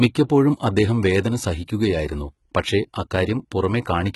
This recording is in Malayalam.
മിക്കപ്പോഴും അദ്ദേഹം വേദന സഹിക്കുകയായിരുന്നു, പക്ഷെ അക്കാര്യം പുറമെ